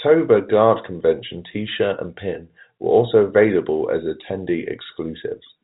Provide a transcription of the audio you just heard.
Oktober Guard Convention T-shirt and Pin were also available as attendee exclusives.